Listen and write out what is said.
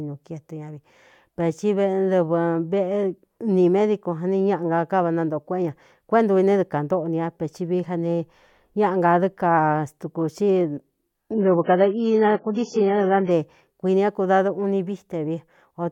kietu ña vi pēthi vꞌ dɨvɨ veꞌ ni médico an ni ñaꞌa nga káva nantōꞌo kuéꞌen ña kuéꞌe ntu vi né dɨ kān ntóꞌo ni a peci vií ja ne ñáꞌa ngadɨ́ kaa tuku cíi dɨvɨ kāda i nakuntíxin niñá dɨ dá nte kuini ñá kudado uni ví te vi o